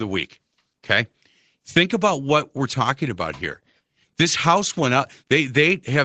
the week. Okay? Think about what we're talking about here. This house went up. They they